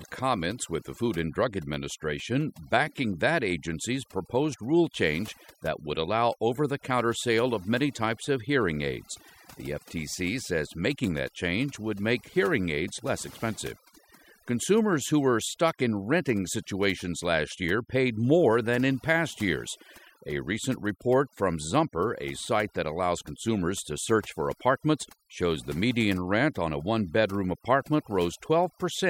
comments with the Food and Drug Administration backing that agency's proposed rule change that would allow over the counter sale of many types of hearing aids. The FTC says making that change would make hearing aids less expensive. Consumers who were stuck in renting situations last year paid more than in past years. A recent report from Zumper, a site that allows consumers to search for apartments, shows the median rent on a one bedroom apartment rose 12%